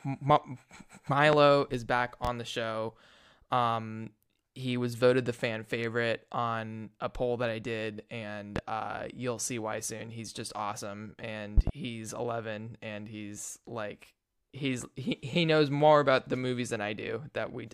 M- Milo is back on the show. Um, he was voted the fan favorite on a poll that I did, and uh, you'll see why soon. He's just awesome, and he's 11, and he's like he's he, he knows more about the movies than I do that we